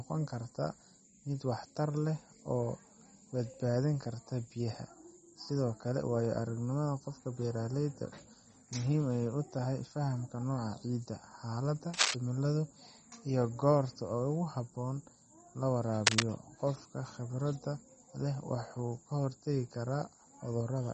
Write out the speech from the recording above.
noqon kartaa mid waxtar leh oo badbaadin karta biyaha. Sidoo kale, waayo aragnimada qofka beeralayda ah waxay muhiim u tahay fahamka nooca ciidda, xaaladda cimilada, iyo goorta ugu habboon ee la waraabiyo. Qofka khibradda leh wuxuu ka hortagi karaa cudurrada